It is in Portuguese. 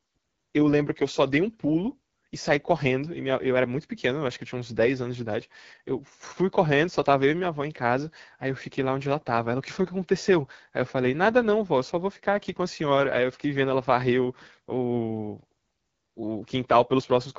eu lembro que eu só dei um pulo e saí correndo. E minha- eu era muito pequeno, eu acho que eu tinha uns 10 anos de idade. Eu fui correndo, só tava eu e minha avó em casa. Aí eu fiquei lá onde ela tava. Ela, o que foi que aconteceu? Aí eu falei, nada não, vó, só vou ficar aqui com a senhora. Aí eu fiquei vendo ela varrer o, o, o quintal pelos próximos